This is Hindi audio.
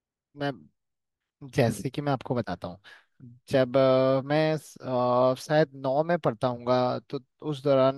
मैं जैसे कि मैं आपको बताता हूँ जब अ, मैं स- अ, शायद नौ में पढ़ता हूँगा तो उस दौरान